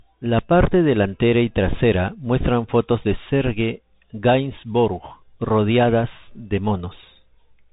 La parte delantera y trasera muestran fotos de Serge Gainsbourg rodeadas de monos.